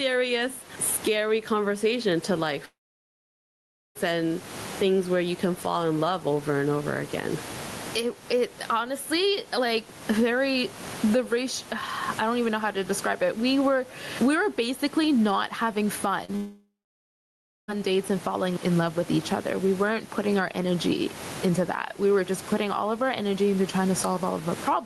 serious, scary conversation to like and things where you can fall in love over and over again? It, it honestly, like, very the ratio i don't even know how to describe it we were we were basically not having fun fun dates and falling in love with each other. We weren't putting our energy into that. We were just putting all of our energy into trying to solve all of our